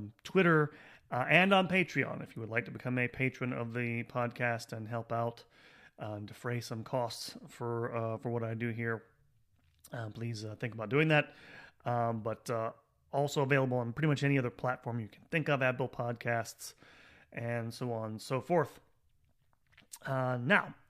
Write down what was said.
Twitter, uh, and on Patreon if you would like to become a patron of the podcast and help out uh, and defray some costs for, uh, for what I do here. Uh, please uh, think about doing that. Um, but also available on pretty much any other platform you can think of, Apple Podcasts, and so on and so forth. Uh, now,